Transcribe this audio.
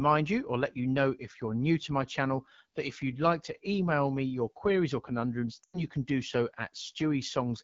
remind you or let you know if you're new to my channel that if you'd like to email me your queries or conundrums, you can do so at stewysongs